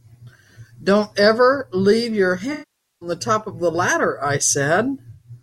Don’t ever leave your hammer the top of the ladder, I said.